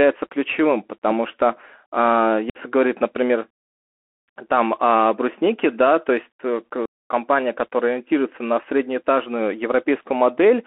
является ключевым, потому что э, если говорить, например, там о брусники, да, то есть э, компания, которая ориентируется на среднеэтажную европейскую модель,